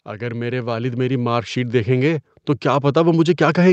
اگر میرے والد میری مارک شیٹ دیکھیں گے تو کیا پتہ وہ مجھے کیا کہیں